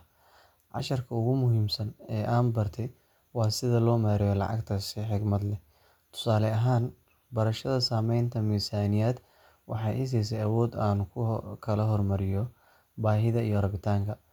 Casharka ugu muhiimsan ee aan bartay waa sida loo maareeyo lacagta si xikmad leh. Tusaale ahaan, barashada samaynta miisaaniyad waxay i siisay awood aan ku kala hormariyo baahida iyo rabitaanka.